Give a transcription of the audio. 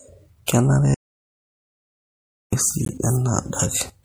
Kenare nguesin enaa adakee